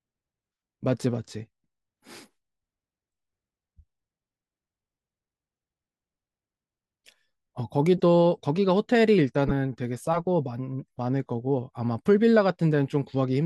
맞지, 맞지. 어, 거기도 거기가 호텔이 일단은 되게 싸고 많, 많을 거고 아마 풀빌라 같은 데는 좀 구하기